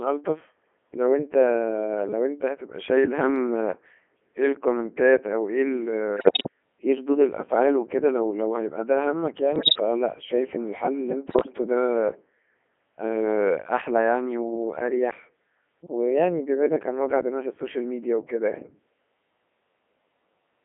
الطف لو انت لو انت هتبقى شايل هم ايه الكومنتات او ايه ال- ايه ردود الافعال وكده لو لو هيبقى ده همك يعني فلا شايف ان الحل اللي انت قلته ده آه، احلى يعني واريح ويعني بيبعدك عن وجع دماغ السوشيال ميديا وكده يعني